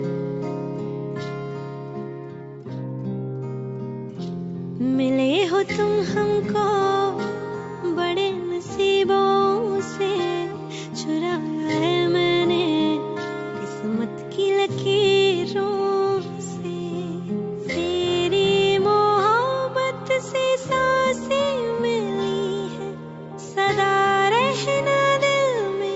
मिले हो तुम हमको